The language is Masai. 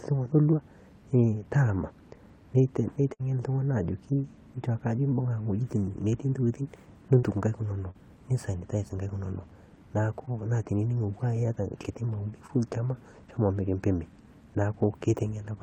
neponu naa lotorok aajing' netii sii enkare amuu keyau naa enkare lotorok, naa ore piitum naisho enyee naa kintaki enaisho